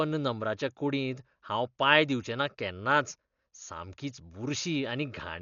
नंबराच्या कूडींत हांव पांय दिवचेंना केन्नाच, सामकीच बुरशी आनी